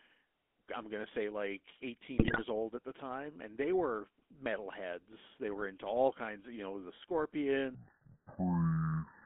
I'm going to say like 18 years old at the time and they were metalheads. They were into all kinds of, you know, the Scorpions and Priest